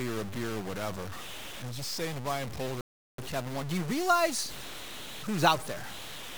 or a beer or whatever, and just saying to Ryan Poles or Kevin Warren, do you realize who's out there?